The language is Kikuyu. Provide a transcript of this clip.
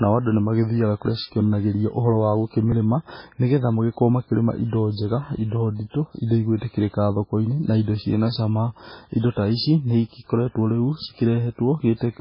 nao andũ nĩmagĩthĩaga kũrĩa cĩkĩonanagĩrĩo ũhoro gũkĩmĩrĩma nĩgetha magĩkorwo makĩrĩma ĩndo njega, ĩndo ndĩtũ, ĩndo ĩgũtĩkĩrĩka thokoĩnĩ, na ĩndo cĩna cama. Ĩndo ta ĩcĩ nĩ ĩkoretwo rĩũ cĩkĩrehotwo